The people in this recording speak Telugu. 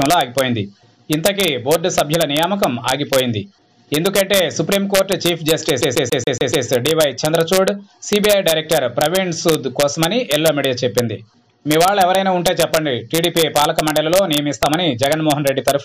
ఆగిపోయింది ఇంతకీ బోర్డు సభ్యుల నియామకం ఆగిపోయింది ఎందుకంటే supreme court chief justice DY Chandrachud CBI director Praveen Sood కోసమని ఎల్లో మీడియా చెప్పింది మీ వాళ్ళు ఎవరైనా ఉంటే చెప్పండి టీడీపీ పాలక మండలిలో నియమిస్తామని జగన్మోహన్ రెడ్డి తరఫున